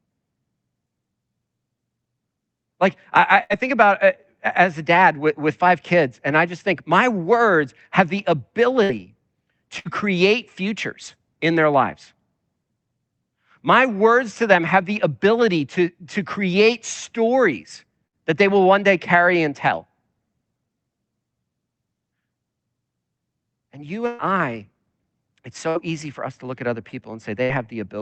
Like, I, I think about uh, as a dad with, with five kids, and I just think my words have the ability to create futures in their lives. My words to them have the ability to, to create stories that they will one day carry and tell. And you and I, it's so easy for us to look at other people and say, they have the